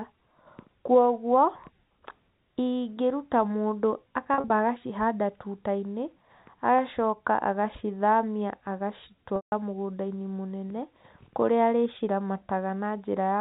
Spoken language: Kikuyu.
Kuoguo, ingĩruta mũndũ akamba agacihanda tuta-inĩ, agacoka agacithamia agacitwara mũgũnda-inĩ mũnene, kũrĩa arĩciramataga na njĩra ya